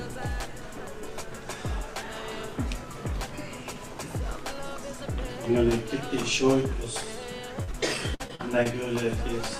I'm gonna take this short because I good at this.